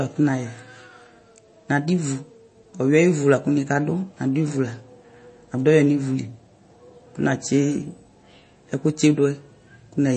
lakʋ nayɛ nadʋ ivu ɔwiɛ ayʋ ivʋ laku nika dʋ nadʋ ivʋ la nadʋ ɔwiɛ nivʋli natsi ɛkʋ tsi dʋɛ